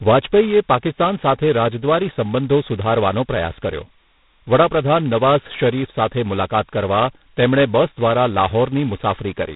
વાજપેયીએ પાકિસ્તાન સાથે રાજદ્વારી સંબંધો સુધારવાનો પ્રયાસ કર્યો, વડાપ્રધાન નવાઝ શરીફ સાથે મુલાકાત કરવા તેમણે બસ દ્વારા લાહોરની મુસાફરી કરી.